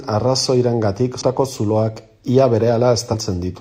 arrazoirengatik sortutako zuloak ia berehala estaltzen ditu.